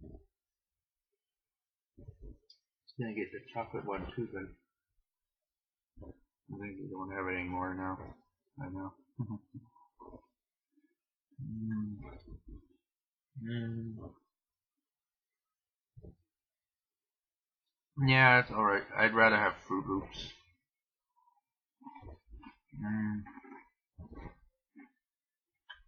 Just gonna get the chocolate one too but I think we don't have it anymore now. I know. mm. Mm. Yeah, it's alright. I'd rather have Froot Loops. Mm.